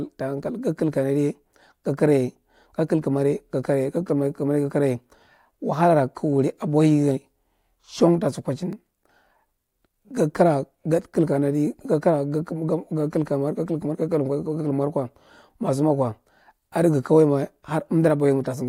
ta hankal, ka kil kamdi ye ga kara ye, ga kil kamar ye ga karanye, wahadara kig wuri ahwahi gan shang ta so kwachin ya kan ga kil kanadi ga kil kamar kwa, masa mwa kwa, ado ga ma wa har amdara abwahiya ma ta sa